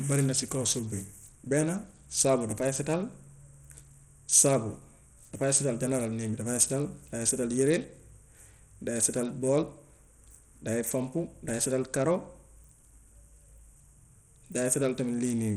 bëri na si kaw suuf bi. Benn saabu dafay setal, saabu dafay setal general nii dafay setal, day setal yére, day setal bool, day fomp, day setal karo, day setal tamit lii nii,